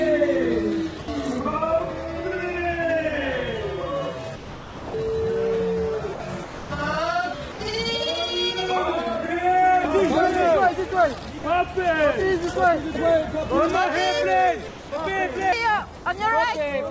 On Mais